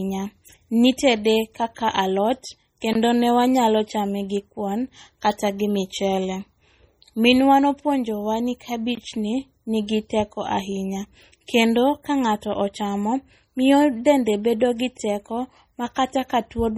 Nitede kaka alot , kendo ne wanyalo chame gi kuon, kata gi michele .Minwa ne opuonjowa ni kabichni, nigi teko ahinya kendo ka ng'ato ochamo, miyo dende bedo gi teko, ma kata ka two